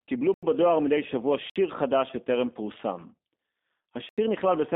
קיבלו בדואר מדי שבוע שיר חדש שטרם פורסם. השיר נכלל בספר